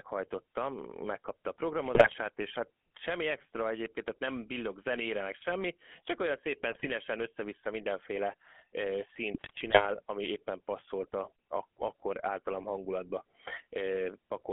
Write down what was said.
meghajtottam, megkapta a programozását, és hát semmi extra egyébként, tehát nem billog zenére, meg semmi, csak olyan szépen színesen össze-vissza mindenféle szint csinál, ami éppen passzolt a ak- akkor általam hangulatba e, pakolt